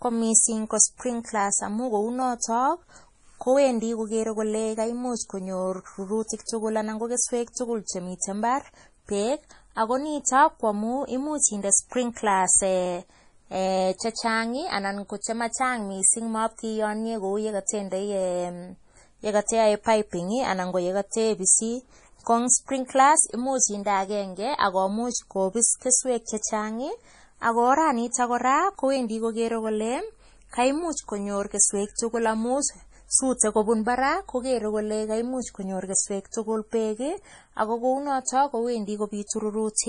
komising ko sprinklers amun kounoto kowendi kogeere kole kaimuch konyor rurutik tugul anan ko keswek tugul chemiten imbaar beek ak nitok komuch indee sprinklers chechang anan chemachang mising matiyonie kouye katendei ee yekateyoe piping anan ye katepisi, ko eng sprinklers ko much indee agenge ako much kopis keswek chechang ako oranitok kora kowendi kogeere kole kaimuch konyor keswek tugul amun sutei kobun barak kogeere kole kaimuch konyor keswek tugul beek ako kounotok kowendi kopitu rurutik